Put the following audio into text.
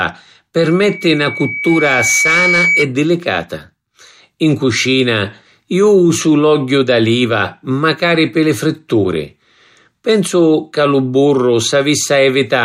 permetti na cuttura sana e dilicata. In cucina ju usu l’ogghiu d’aliva macari pi li fritturi. Pensu ca lu burru s’avissi a evitari